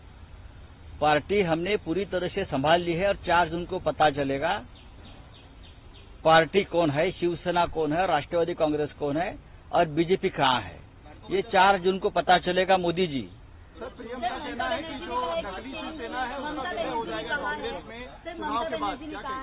party हमने पूरी तरह से संभाल ली है और चार जून को पता चलेगा पार्टी कौन है शिवसेना कौन है राष्ट्रवादी कांग्रेस कौन है और बीजेपी कहाँ है ये चार जून को पता चलेगा मोदी जी